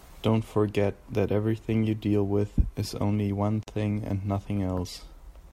Don't forget that everything you deal with is only one thing and nothing else.